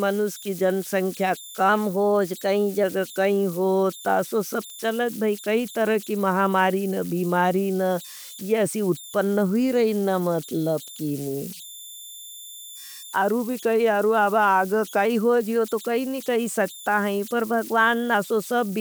मनुष की जन संख्या कम होज। कईं जग कईं हो, ता सो सब चलग भाई कईं तरह की महामारीन बीमारीन। ये असी उत्पन हुई रही न मतलब की नी। आरू भी कही आरू आब आग कही हो जियो तो कही नहीं कही सकता हैं। पर भगवान न असो सब